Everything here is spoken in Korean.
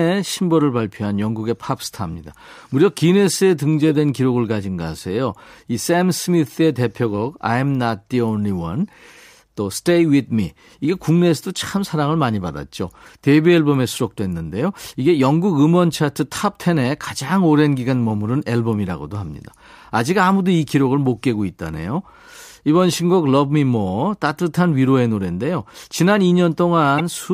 신보를 발표한 영국의 팝스타입니다. 무려 기네스에 등재된 기록을 가진 가수예요. 이 샘 스미스의 대표곡 I'm Not the Only One. 또 Stay With Me 이게 국내에서도 참 사랑을 많이 받았죠. 데뷔 앨범에 수록됐는데요. 이게 영국 음원 차트 탑 10에 가장 오랜 기간 머무른 앨범이라고도 합니다. 아직 아무도 이 기록을 못 깨고 있다네요. 이번 신곡 Love Me More 따뜻한 위로의 노래인데요. 지난 2년 동안